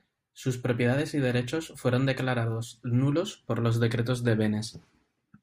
Sus propiedades y derechos fueron declarados nulos por los decretos de Beneš.